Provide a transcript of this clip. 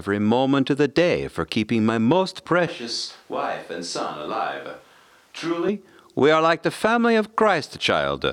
every moment of the day for keeping my most precious wife and son alive. Truly, we are like the family of Christ, child,